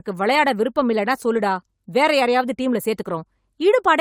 உனக்கு வெளையாட விருப்பமில்லென்னா சொல்லு டா. வேற யாரையாவது டீம்ல சேத்துக்கறோம். ஈடுபாடே